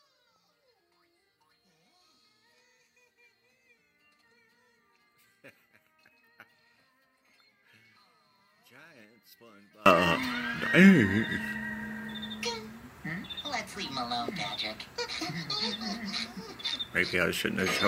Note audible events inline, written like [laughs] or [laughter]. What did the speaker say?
[laughs] Giant SpongeBob. Dang. Maybe I shouldn't have showed